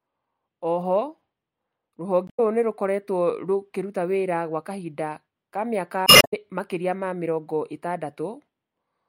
o ho, rũhonge nĩ rũkoretwo rũkĩruta wĩra gwa kahinda ka mĩaka makĩria ma mĩrongo ĩtandatũ,